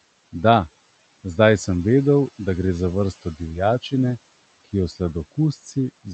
Da, zdaj sem vedel, da gre za vrsto divjačine, ki jo sladokusci